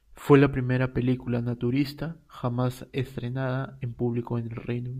Fue la primera película naturista jamás estrenada en público en el Reino